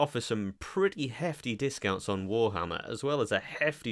offer some pretty hefty discounts on Warhammer, as well as a hefty